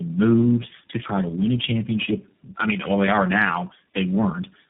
moves to try to win a championship. I mean, well, they are now. They weren't.